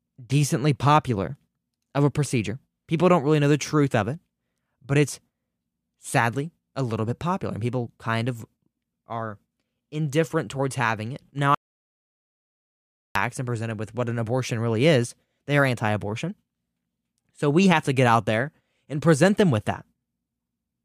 decently popular of a procedure. People don't really know the truth of it, but it's sadly a little bit popular and people kind of are indifferent towards having it. Now, facts and presented with what an abortion really is, they are anti abortion. So we have to get out there and present them with that.